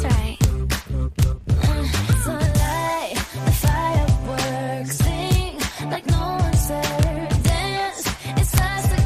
say